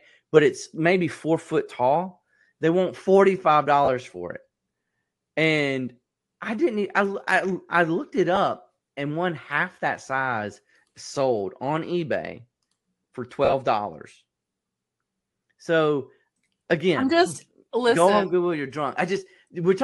but it's maybe four foot tall. They want forty five dollars for it, and I didn't. I, I I looked it up, and one half that size sold on eBay for $12. So again, I'm just listen. Go on Goodwill, you're drunk. I just we're